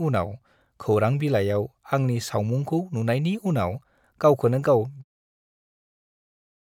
उनाव खौरां बिलाइआव आंनि सावमुंखौ नुनायनि उनाव गावखौनो गाव बिरनाय बायदि मोनलाय लायदोंमोन।